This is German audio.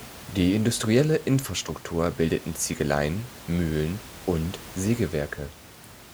Die industrielle Infrastruktur bildeten Ziegeleien, Mühlen und Sägewerke.